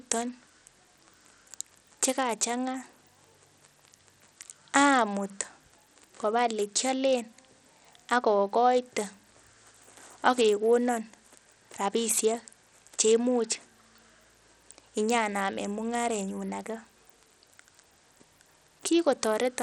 chuton che kachanga amut koba elekialen ak agoite ak kegonon rapisiek che imuch inyanamen mungarenyun age. Kikotoreton